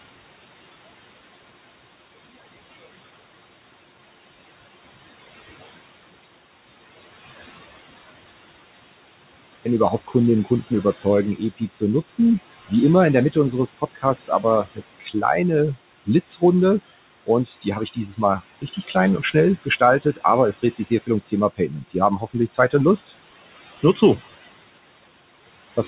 sind. Ja, prima. Wir sind schon bei der Hälfte des Podcasts angekommen. Wir müssen uns gleich natürlich noch weiter unterhalten über die zentrale Frage, wie will man denn überhaupt Kundinnen und Kunden überzeugen, EPI zu nutzen? Wie immer in der Mitte unseres Podcasts aber eine kleine Blitzrunde und die habe ich dieses Mal richtig klein und schnell gestaltet, aber es dreht sich sehr viel ums Thema Payments. Sie haben hoffentlich Zeit und Lust. Nur zu. Was